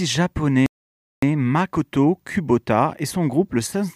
japonais, Makoto Kubota, et son groupe, le Sunset